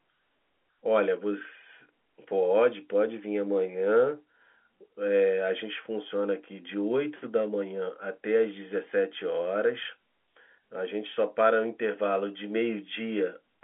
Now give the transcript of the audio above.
Olha, você pode, pode vir amanhã. É, a gente funciona aqui de 8 da manhã até às 17 horas. A gente só para o intervalo de meio-dia